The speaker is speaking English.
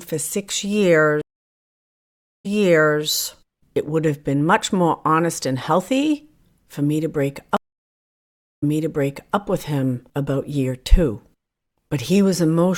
for six years, it would have been much more honest and healthy for me to break up with him about year two. But he was emotionally